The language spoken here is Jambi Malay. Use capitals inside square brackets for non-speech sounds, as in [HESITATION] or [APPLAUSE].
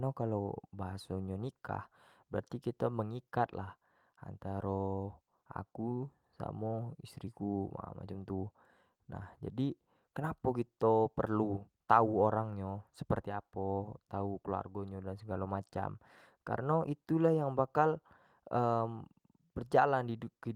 kalau bahasa nyo nikah, berarti kito mengikat lah antaro aku samo istreri ku, nah jadi ngapo kito perlu tau orang nyo, seperti apo, tau orang nyo seperti apo, tau keluargo nyo segalo macam, kareno itu lah yang bakal [HESITATION] berjalan dalam